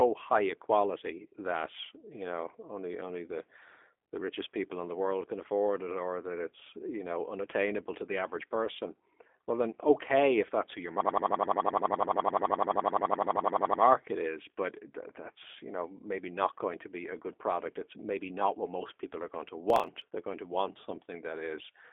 high a quality that you know only only the the richest people in the world can afford it or that it's you know unattainable to the average person well then okay if that's who your market is but th- that's you know maybe not going to be a good product it's maybe not what most people are going to want they're going to want something that is